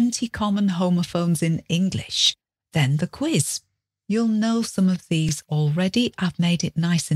20 common homophones in English. Then the quiz. You'll know some of these already. I've made it nice